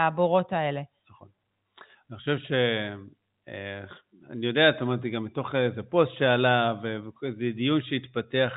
הבורות האלה. נכון. אני חושב ש... אה, אני יודע, את אומרת, גם מתוך איזה פוסט שעלה, ואיזה דיון שהתפתח